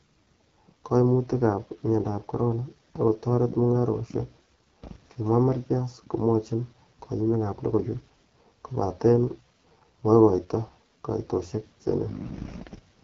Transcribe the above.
koimutik ab miondab corona, ak kotoret mungarokchwak, kimwa Malphas komwochi koyumik ab logoiwek, kobaten mokoito koitosiek che nin.